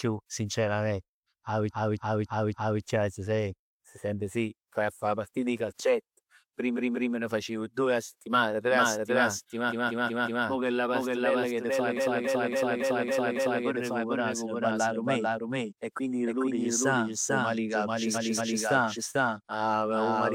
chiù sincerament 'a vecchiaia s' sent, s' sent sì. T' vai a fa 'a partit 'e calcetto, prima ne faciv doje 'a settiman, tre 'a settiman, mo chella partitella che t' faje p' recuperà se ne parla 'a dummenec e quindi 'e dolor c' stann. 'O mal 'e capa c' sta, 'a 'o mal